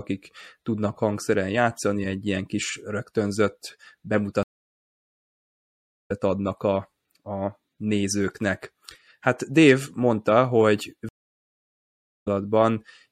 akik tudnak hangszeren játszani, egy ilyen kis rögtönzött bemutatót adnak a, a nézőknek. Hát Dave mondta, hogy kapcsolatban